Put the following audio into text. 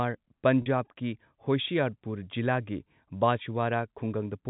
ꯄꯟꯖꯥꯕꯀꯤ ꯍꯣꯁꯤꯌꯥꯔꯄꯨꯔ ꯖꯤꯂꯥꯒꯤ ꯕꯥꯖꯋꯥꯔꯥ ꯈꯨꯡꯒꯪꯗ